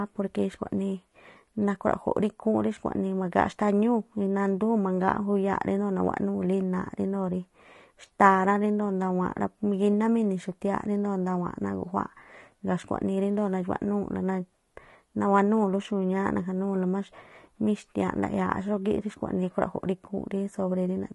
porque xkuaꞌnii nakhruaꞌjo̱ꞌ rí ikhúún rí xkuaꞌnii ma̱gaa xtañúu̱, i̱ nandúu̱n mangaa̱ꞌ juyaa̱ꞌ rídoo̱ nawáꞌnúu̱lí inaaꞌ ríndoo̱ rí xtaa rá, ríndoo̱ ndawaan rá, pu migíná má ini̱ xu̱tiááꞌ ríndo̱o ndawa̱an náa̱ guꞌjuááꞌ. Ngaa̱ xkuaꞌnii ríndoo̱ naguaꞌnuuꞌla naaꞌ, nawanúu̱la xu̱ñááꞌ, na̱ꞌja̱núu̱la má míxtia̱anꞌ ndaꞌyaaꞌ xógíꞌ rí xkuaꞌnii ikhruaꞌjo̱ꞌ rí ikhúúnꞌ rí sobre rí